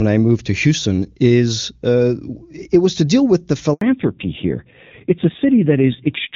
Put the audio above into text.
when I moved to Houston is uh, it was to deal with the philanthropy here. It's a city that is